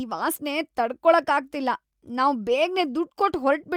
ಈ ವಾಸ್ನೆ ತಡ್ಕೊಳಕ್ಕಾಗ್ತಿಲ್ಲ. ನಾವ್ ಬೇಗ್ನೆ ದುಡ್ಡ್‌ ಕೊಟ್ಟು ಹೊರ್ಟ್‌ಬಿಡಣ.